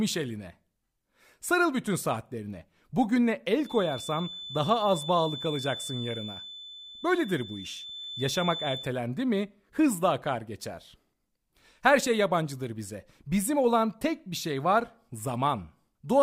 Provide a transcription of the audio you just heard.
eline. Sarıl bütün saatlerine. Bugünle el koyarsan daha az bağlı kalacaksın yarına. Böyledir bu iş. Yaşamak ertelendi mi hızla akar geçer.'' Her şey yabancıdır bize. Bizim olan tek bir şey var, zaman. Doğa